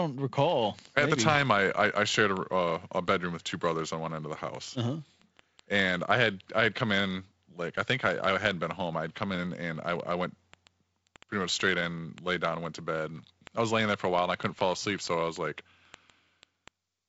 don't recall. At Maybe. the time, I I, I shared a, a, bedroom with two brothers on one end of the house, uh-huh. and I had I had come in like I think I, I hadn't been home. I had come in and I I went pretty much straight in, lay down, went to bed. I was laying there for a while and I couldn't fall asleep, so I was like,